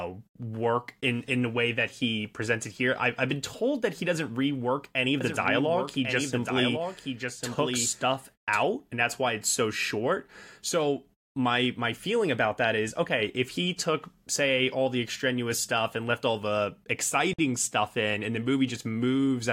know work in in the way that he presented here. I, I've been told that he doesn't rework any of the dialogue. He just simply took stuff out, and that's why it's so short. So my my feeling about that is okay if he took say all the extraneous stuff and left all the exciting stuff in and the movie just moves at